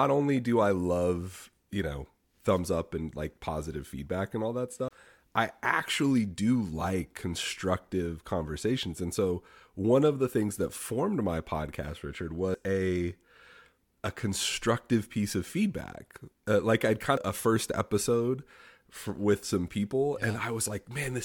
only do I love, you know, thumbs up and like positive feedback and all that stuff, I actually do like constructive conversations. And so one of the things that formed my podcast, Richard, was a a constructive piece of feedback. Uh, like I'd kind a, a first episode for, with some people, yeah. and I was like, man, this